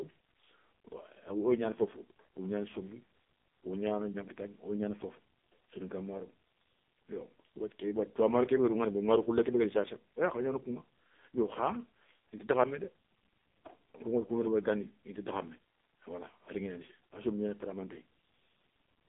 woy gnana fofo, woy gnana sonbi, woy gnana gnankataŋé woya gnana fofo soninka maro. Wathia toubabou maro ké bé ga ri sassa wo yakhé gnana kounŋa yo kha inta dakhamé dé wo kou gada kou béni wori gani inta dakhamé, wo kou gada kou béni wori gani inta dakhamé wala a liŋé gnana a sonbi ŋa fatama ntéye.